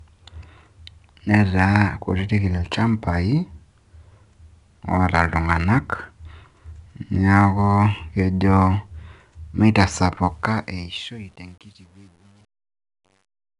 netaa kutitk ilchampai oota iltung'anak. niaku kitasapuka eishoi tenkiti wueji neeta,